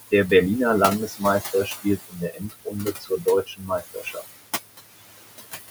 Der Berliner Landesmeister spielte in der Endrunde zur deutschen Meisterschaft.